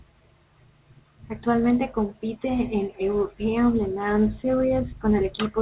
Actualmente compite en European Le Mans Series con el equipo